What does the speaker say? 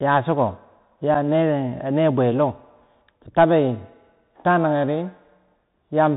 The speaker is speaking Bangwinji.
tananyedi ya. a ne bibigo